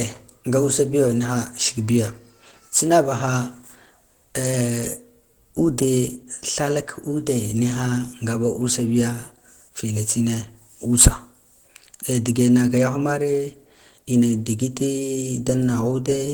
ngaba usa biya niha shik biyo eh ade eh thalaka ude niha nga usa biya fila tsine usa eh digen naka yahmare ina digite dan naghude